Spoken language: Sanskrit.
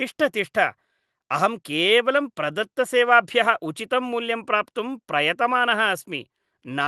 तिष्ठ तिष्ठ! अहं केवलं प्रदत्तसेवाभ्यः उचितं मूल्यं प्राप्तुं प्रयतमानः अस्मि, न